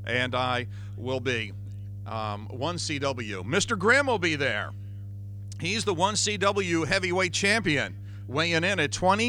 and I will be. Um, 1CW. Mr. Grimm will be there. He's the 1CW heavyweight champion, weighing in at